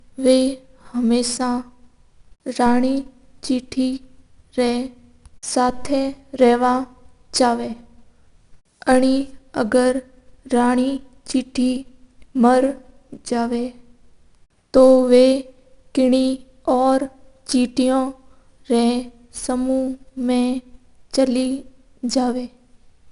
वा रानी चाहती रा सगा रानी चेवा हा।